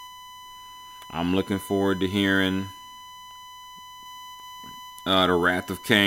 I'm looking forward to hearing uh, the Wrath of